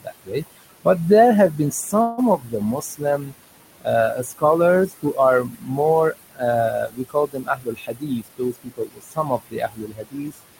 that way. But there have been some of the Muslim uh, scholars who are more, uh, we call them Ahlul Hadith, those people, some of the Ahlul Hadith,